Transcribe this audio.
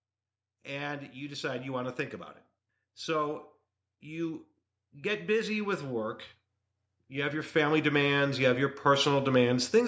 And you decide you want to think about it. So you get busy with work. You have your family demands, you have your personal demands. Things